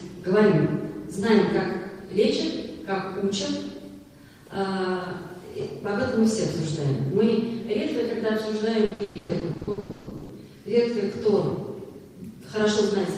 говорим, знаем, как лечат, как учат, э, об этом мы все обсуждаем. Мы когда обсуждаем, и э, ну, редко кто хорошо знает